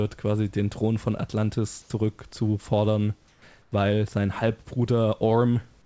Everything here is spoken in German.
wird, quasi den Thron von Atlantis zurückzufordern, weil sein Halbbruder Orm